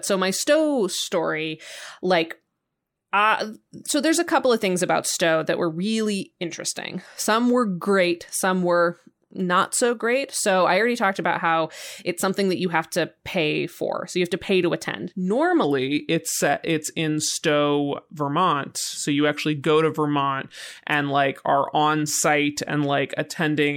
so my Stowe story, like uh, so there's a couple of things about Stowe that were really interesting. Some were great, some were not so great. So I already talked about how it's something that you have to pay for. So you have to pay to attend. Normally, it's set it's in Stowe, Vermont. So you actually go to Vermont and like are on site and like attending.